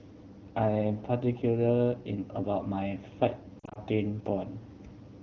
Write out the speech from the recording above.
I am particular in about my fried pumpkin prawn